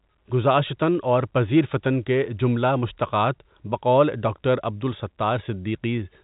گذاشتن اور پذیرفتن کے جملہ مشتقات بقول ڈاکٹر عبد السّتار صدیقی